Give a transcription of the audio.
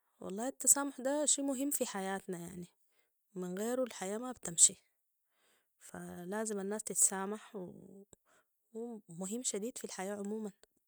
والله التسامح ده شي مهم في حياتنا يعني من غيرو الحياه ما بتمشي ، فلازم الناس تتسامح وهو مهم شديد في الحياه عموما